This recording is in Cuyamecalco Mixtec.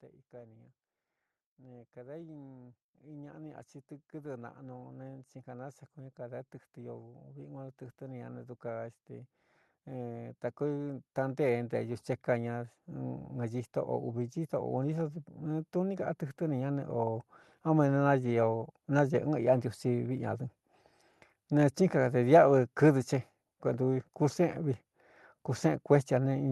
i ká ni ña ne kādā í i ñaꞌa ni aci tɨkɨdɨ naꞌnuo ne tsin kāna seko ñá kādā é tɨtɨ ñoviꞌikguano tɨtɨ́ ni ña ne duka éste takoo é taꞌantée nteñusthé kaña ɨnñitó o uvī cíídoꞌ ūntisone tuní kaꞌa tɨtɨ́ ni ñá ne o á mane no naēꞌɨ n iꞌá ntiusi viꞌ ñādɨn ne chíin kaade diáꞌvɨ kɨdɨ ché kuentū kúséꞌen vi kuséꞌen kuétsi a ne i